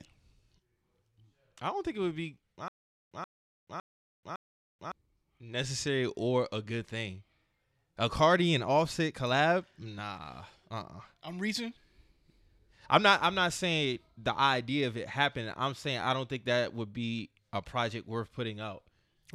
I don't think it would be. Uh, necessary or a good thing. A Cardi and Offset collab? Nah. Uh. Uh-uh. I'm reason. I'm not. I'm not saying the idea of it happened. I'm saying I don't think that would be a project worth putting out.